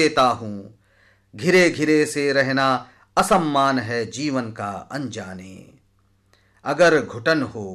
देता हूं घिरे घिरे से रहना असम्मान है जीवन का अनजाने अगर घुटन हो